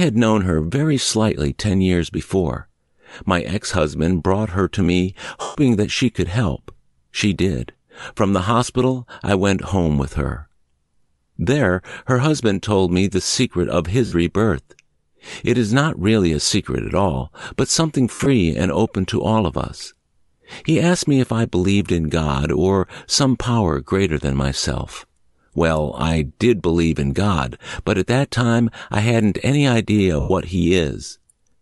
had known her very slightly ten years before. My ex-husband brought her to me, hoping that she could help. She did. From the hospital, I went home with her. There, her husband told me the secret of his rebirth. It is not really a secret at all, but something free and open to all of us. He asked me if I believed in God or some power greater than myself. Well, I did believe in God, but at that time I hadn't any idea what He is.